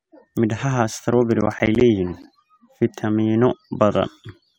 Midhaha strawberry waxay leeyihiin fiitamiinno badan.